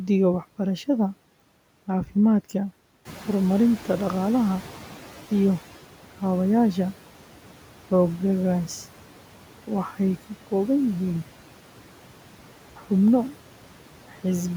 guddiga waxbarashada, caafimaadka, horumarinta dhaqaalaha, iyo kaabayaasha. Xoogaggaas waxay ka kooban yihiin xubno xisbiya